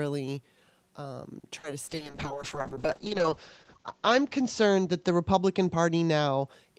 um, try to stay in power forever. But you know, I'm concerned that the Republican Party now